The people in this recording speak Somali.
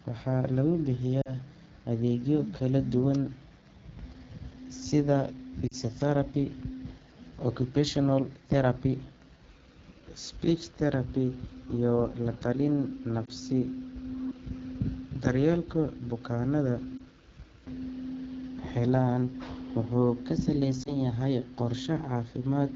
Waxaa lagu bixiyaa adeegyo kala duwan sida physiotherapy, occupational therapy, speech therapy, iyo la-talin nafsi ah. Daryeelka bukaanadu helaan wuxuu ku salaysan yahay qorshe caafimaad